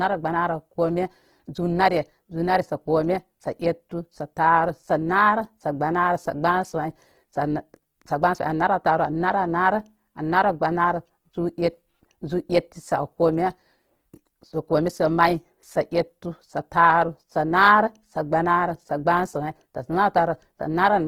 naru gbənarə kome. Zu nare zu nare sə kome sə ettu sə taru sə naru sə gbənarə sə gbən sə may sə nə sə gbənsə sə nərə taru narə naru a narə gbənarə zu ettu sə kome sə kome sə may sə gbənarə sə gbənsə may sə narə taru sə narə